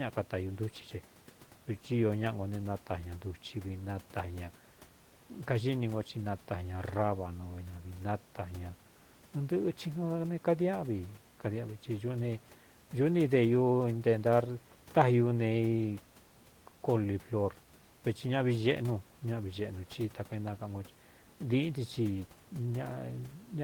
ñaa kataiu ntúchi xe vetsi ñáꞌa ngo ne náta ña ntuchi vi nata ña kaxíni ngo ti nata ña rabano v ñavi nata ña ɨɨ dɨꞌɨ ti ja ne kadiáꞌvi kadiꞌvi i uꞌunee ñuꞌú ne ideiu intentar táiú nee i coliplor veti ñaꞌaꞌvi geꞌnu ñáꞌaꞌvi geꞌnu i takaénakaꞌan liꞌínti ci